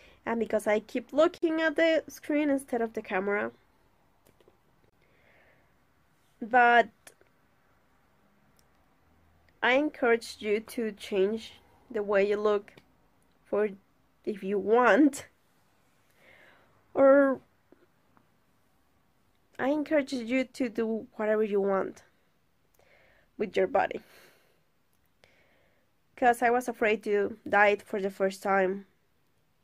and because I keep looking at the screen instead of the camera. But I encourage you to change the way you look for if you want or I encourage you to do whatever you want with your body because I was afraid to diet for the first time